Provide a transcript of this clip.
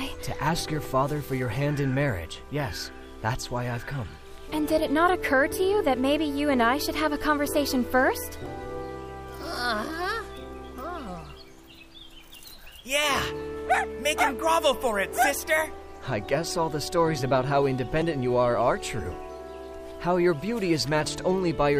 To ask your father for your hand in marriage, yes. That's why I've come. And did it not occur to you that maybe you and I should have a conversation first? Uh -huh. oh. Yeah! Make him grovel for it, sister! I guess all the stories about how independent you are are true. How your beauty is matched only by your